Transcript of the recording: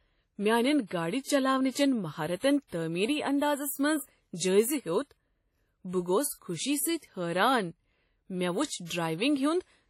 میٛانٮ۪ن گاڑِ چلاونہٕ چن مہارتن تعمیری اندازس منٛز جٲیزٕ ہیوٚت، بہٕ گوس خوشی سۭتۍ حٲران۔ مےٚ وُچھ ڈرایونٛگ ہٕنٛد